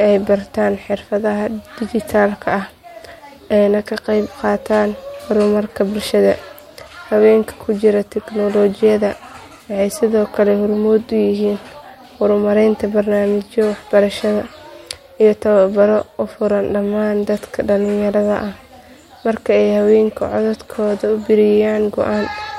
ay bartaan xirfadaha dhijitaalka ah ayna ka qaybqaataan horumarka bulshada. Haweenka ku jira tignoolajiyada waxay sidoo kale hormuud u yihiin horumarinta barnaamijyo waxbarasho iyo tababaro u furan dhammaan dadka dhalinyarada ah. Marka ay haweenku codkooda ku biiriyaan go'aan